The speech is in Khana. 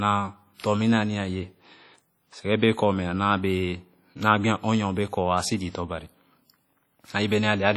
tor-mìì naa nia-ye sìga bee kor naa bee naa gbì a ɔ̃n norbee kor a sì tɔ̃ Banì taah yebe nee ale anì